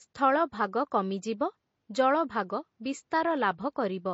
ସ୍ଥଳଭାଗ କମିଯିବ, ଜଳଭାଗ ବିସ୍ତାର ଲାଭ କରିବ ।